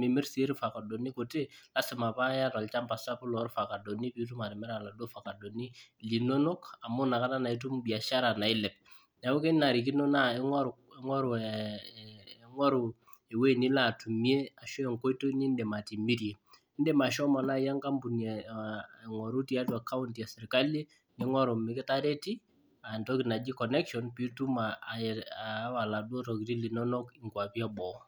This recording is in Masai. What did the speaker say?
Mimir sii ilfakadoni, kuti. lasima paa iyata olchampa sapuk loorfakadonj. pee itum atimira oladuoo fakadoni. linonok. amu Ina kata naa itum biashara nailep. neeku kenarikino ningoru ewueji nilo atumie, ashu enkoitoi nidim atimirie, idim ashomo enkampuni, aing'oru tiatua kaunti esirkali ningoru mikitareti